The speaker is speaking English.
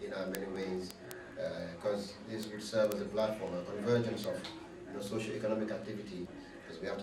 in many ways because uh, this would serve as a platform, a convergence of you know, socio-economic activity because we have to